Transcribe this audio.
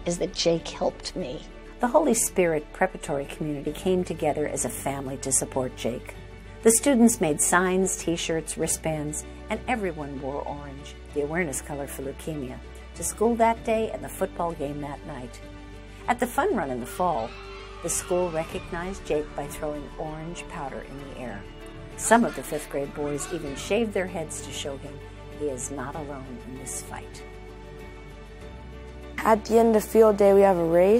is that Jake helped me. The Holy Spirit preparatory community came together as a family to support Jake. The students made signs, t-shirts, wristbands, and everyone wore orange, the awareness color for leukemia, to school that day and the football game that night. At the fun run in the fall, the school recognized Jake by throwing orange powder in the air. Some of the fifth grade boys even shaved their heads to show him he is not alone in this fight. At the end of field day, we have a race.